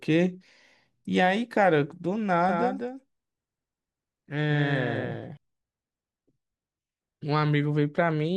quê. E aí, cara, do nada, eh, um amigo veio pra mim